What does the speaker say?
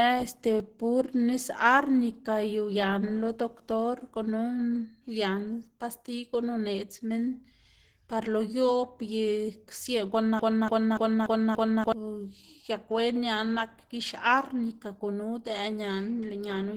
este pur nis árnica y uyaná lo doktor, gunu uyaná pastiy guꞌn uneꞌdz minn par lo yoꞌb y guꞌn nak uyak wen ñaná nak gix árnica gunu udëꞌ ñaná lëꞌ ñaná